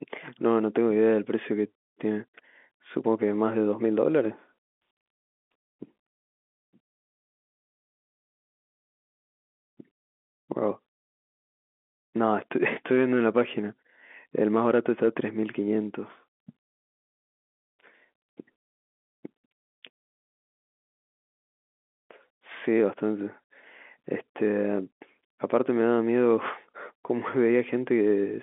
no, no tengo idea del precio que tiene. Supongo que más de dos mil dólares. Wow. No, estoy, estoy viendo en la página. El más barato está a 3.500. Sí, bastante. Este, aparte me daba miedo cómo veía gente que